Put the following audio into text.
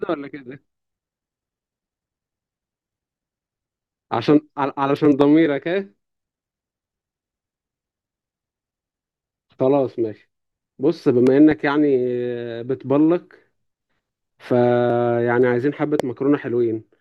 ولا كده عشان علشان ضميرك ايه خلاص ماشي بص بما انك يعني بتبلك فيعني عايزين حبة مكرونة حلوين